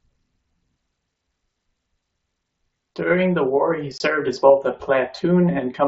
During the war he served as both a platoon and